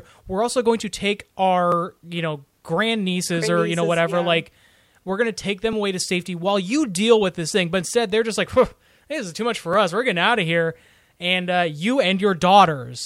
We're also going to take our you know grandnieces or you know whatever yeah. like we're going to take them away to safety while you deal with this thing. But instead, they're just like, hey, this is too much for us. We're getting out of here, and uh, you and your daughters